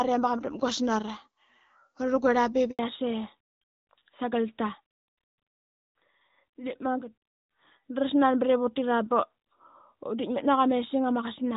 ama dap guas nara, ura rlqurla bevi yase sagelta drasnanbat ip la utira but ditkmat naqama esing ama qasna,